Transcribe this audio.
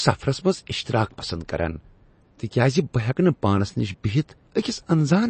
سفرس منز اشتراک پسند کران تکیاز بہٕ ہیٚکہٕ نہٕ پانس نِش بِہِتھ اكِس انزان